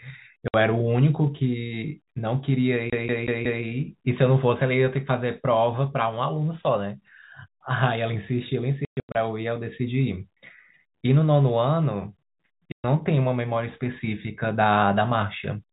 eu era o único que não queria ir, e se eu não fosse, ela ia ter que fazer prova para um aluno só, né? Aí ela insistiu, insistiu para eu ir, eu decidi ir. E no nono ano, eu não tenho uma memória específica da, da marcha,